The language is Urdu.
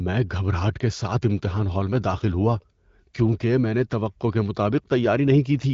میں گھبراہٹ کے ساتھ امتحان ہال میں داخل ہوا کیونکہ میں نے توقع کے مطابق تیاری نہیں کی تھی۔